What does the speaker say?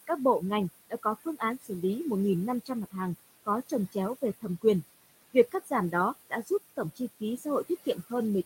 Các bộ ngành đã có phương án xử lý 1.500 mặt hàng có trồng chéo về thẩm quyền. Việc cắt giảm đó đã giúp tổng chi phí xã hội tiết kiệm hơn